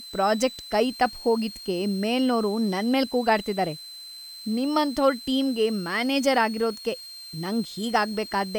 project ಕೈ ತಪ್ ಹೋಗಿದ್ಕೆ ಮೇಲ್ನೋರು ನನ್ಮೇಲ್‌ ಕೂಗಾಡ್ತಿದಾರೆ, ನಿಮ್ಮಂಥೋರ್‌ ಟೀಮ್ಗೆ ಮ್ಯಾನೇಜರ್‌ ಆಗಿರೋದ್ಕೆ ನಂಗ್‌ ಹೀಗ್‌ ಆಗ್ಬೇಕಾದ್ದೇ..‌